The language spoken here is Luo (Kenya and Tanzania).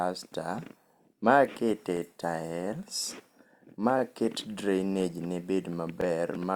plasta makete tiles, maket drainage ne bed maber ma